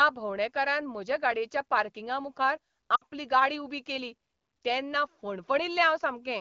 भोंवडेकारान म्हजे गाडयेच्या पार्किंगामुखार आपली गाडी उबी केली तेन्ना फणफणिल्लें हांव सामकें.